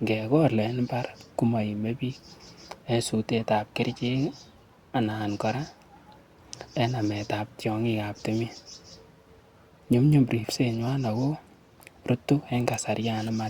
Nge kol en imbar koma ime pich en sutet ap kerichek anan kora en namet ap tiang'ik ap timin. Nyumnyum ripsenwa ako rutu en kasarta ne